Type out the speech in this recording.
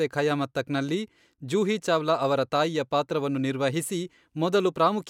ಸೆ ಕಯಾಮತ್ ತಕ್ನಲ್ಲಿ, ಜೂಹಿ ಚಾವ್ಲಾ ಅವರ ತಾಯಿಯ ಪಾತ್ರವನ್ನು ನಿರ್ವಹಿಸಿ ಮೊದಲು